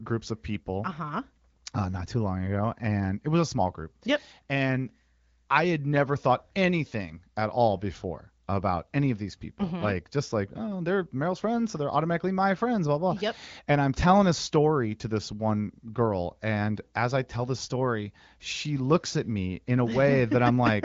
groups of people Uh huh. uh, not too long ago, and it was a small group. Yep. And I had never thought anything at all before about any of these people. Mm-hmm. Like, just like, oh, they're Meryl's friends, so they're automatically my friends, blah, blah. Yep. And I'm telling a story to this one girl. And as I tell the story, she looks at me in a way that I'm like,